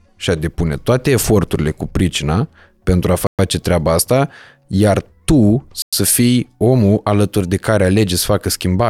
și a depune toate eforturile cu pricina pentru a face treaba asta, iar tu să fii omul alături de care alege să facă schimbarea